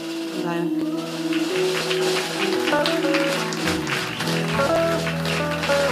来。